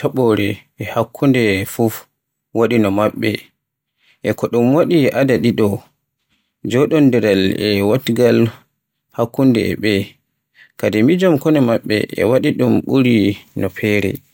taɓoore e hakkunde fuu waɗi no maɓɓe e South Korea. Ko ɗum waɗi aada ɗiɗo, jooɗondiral e waɗtingal hakkunde e ɓe, kadi to miijum kono maɓɓe no waɗi ɗum ɓuri no feere.